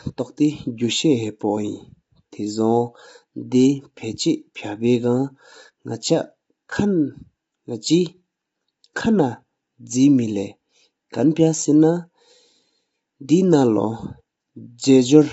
ཐོག་ ཏེ་ གུ་ ཤ་ ཧ་ ཕོ་ ནི་ ཨིན་། གླུ་ དེ་ ཕ་ ཆེ་ ཕ་ བེ་ གང་ ནག་ཆ་ ཁང་ ན་དེ་ བརྗེ་ མེ་ ལ་ ཡིན། ཁང་ ཕ་ ས་ ན་དེ་ ནང་ ལོ་ ཇ་ འཇོར་